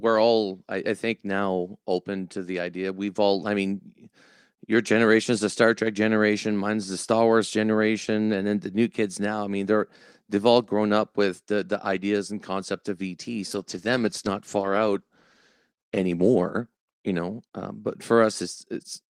we're all I, I think now open to the idea. We've all, I mean, your generation is the Star Trek generation, mine's the Star Wars generation, and then the new kids now. I mean, they're they've all grown up with the the ideas and concept of ET. So to them, it's not far out anymore, you know. Um, but for us, it's it's.